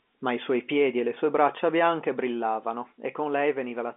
Ma i suoi piedi e le sue braccia bianche brillavano, e con lei veniva la